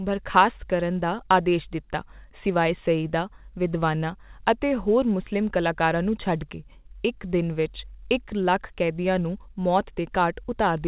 ਬਰਖ਼ਾਸਤ ਕਰਨ ਦਾ ਆਦੇਸ਼ ਦਿੱਤਾ ਸਿਵਾਇ ਸਯੀਦਾਂ, ਵਿਦਵਾਨਾਂ ਅਤੇ ਹੋਰ ਮੁਸਲਿਮ ਕਲਾਕਰਵਾਂ ਨੂੰ ਛੱਡ ਕੇ, ਇੱਕ ਦਿਨ ਵਿੱਚ ਇਕ ਲੱਖ ਕੈਦੀਆਂ ਨੂੰ ਮੌਤ ਦੇ ਘਾਟ ਉਤਾਰ